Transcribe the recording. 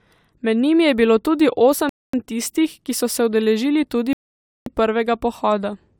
Med njimi je bilo tudi osem tistih, ki so se udeležili tudi prvega pohoda.